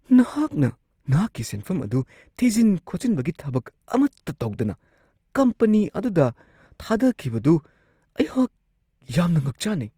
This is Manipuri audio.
ꯅꯍꯥꯛꯅ ꯅꯍꯥꯛꯀꯤ ꯁꯦꯟꯐꯝ ꯑꯗꯨ ꯊꯤꯖꯤꯟ-ꯈꯣꯠꯆꯤꯟꯕꯒꯤ ꯊꯕꯛ ꯑꯃꯠꯇ ꯇꯧꯗꯅ ꯀꯝꯄꯅꯤ ꯑꯗꯨꯗ ꯊꯥꯗꯈꯤꯕꯗꯨ ꯑꯩꯍꯥꯛ ꯌꯥꯝꯅ ꯉꯛꯆꯥꯟꯅꯩ ꯫